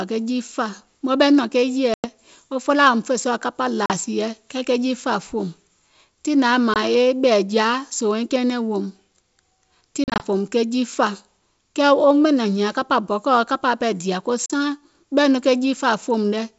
ke jiifȧa, maŋ ɓɛɛ nɔ̀ŋ ke yɛ̀ɛɛ wo felaaȧ yàùm fè sùȧ kapȧ lȧȧsìɛ kɛɛ ke jiifàa fòùm, tiŋ nȧŋ yaȧ mȧȧŋ e ɓɛ̀ɛ̀jȧa sèè wo niŋ kɛɛnɛ̀ŋ woòum, tiŋ nȧŋ fòùm ke jiifȧa, kɛɛ wòum ɓɛ̀nɛ̀ŋ hìȧŋ kapȧ bɔkèɔ kapȧa ɓɛɛ dìȧ ko saaŋ ɓɛ̀i nɔŋ ke jiifȧa fòùm nɛ